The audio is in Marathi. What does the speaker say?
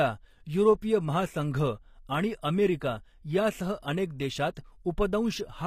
युरोपीय महासंघ आणि अमेरिका यासह अनेक देशांत, उपदंश